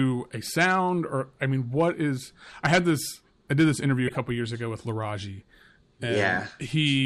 a sound or i mean what is i had this i did this interview a couple years ago with Laraaji yeah he